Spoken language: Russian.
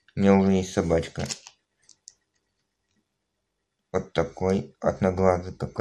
У меня уже есть собачка. Вот такой одноглазый какой-то...